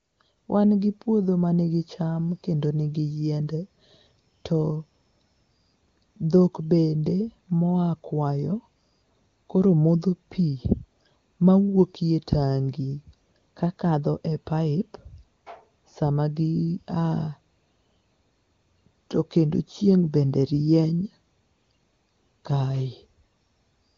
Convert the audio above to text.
Wan gi puodho ma nigi cham kendo nigi yiende, to dhok bende moa kwayo koro modho pii, mawuokie tangi kakadho e pipe sama gi a to kendo chieng' bende rieny, kae